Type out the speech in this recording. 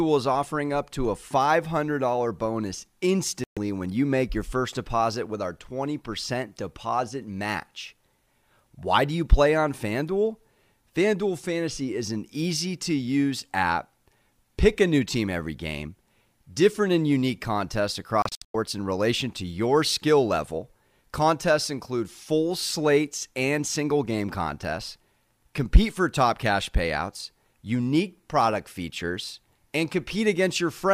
is offering up to a $500 bonus instantly when you make your first deposit with our 20% deposit match. Why do you play on FanDuel? FanDuel Fantasy is an easy to use app. Pick a new team every game, different and unique contests across sports in relation to your skill level. Contests include full slates and single game contests. Compete for top cash payouts, unique product features, and compete against your